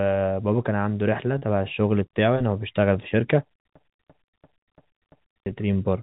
وبابا كان عنده رحله تبع الشغل بتاعه ان هو بيشتغل في شركه لدريم بارك